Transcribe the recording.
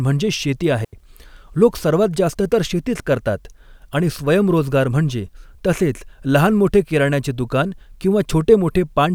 म्हणजे शेती आहे लोक सर्वात जास्त तर शेतीच करतात आणि स्वयंरोजगार म्हणजे तसेच लहान मोठे किराण्याचे दुकान किंवा छोटे मोठे